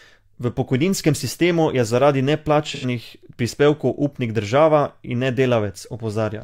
V pokojninskem sistemu je zaradi neplačanih prispevkov upnik država in ne delavec, opozarja.